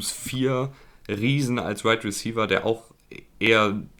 4 Riesen als Right Receiver, der auch eher